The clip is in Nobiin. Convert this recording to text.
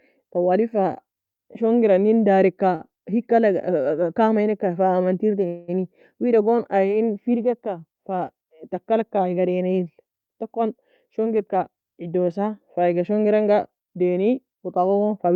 twali shongir any dari ka hika algei ka كام enka fa amntiae dani wida gon ayen firgika fa tak alag ka ayga daenae eal. Takon fa shongir anga fa daeni بطاقة goon fa